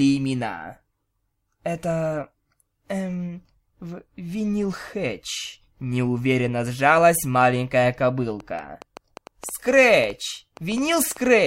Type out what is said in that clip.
имена. Это... эм... в Винил Хэтч. Неуверенно сжалась маленькая кобылка. «Скрэч! Винил Скрэч!